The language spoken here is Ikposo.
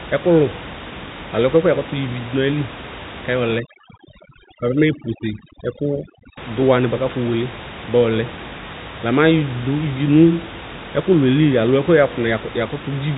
ɛkulu alo ɛkuɛku yakutuyɔ ividu nayili kɛɔlɛ bapɛ meepɔtɛ eku duwani ba kafowele bɔkɔ, lamadu ivi nu ɛkulɛ alo ɛkuyafuna yakutu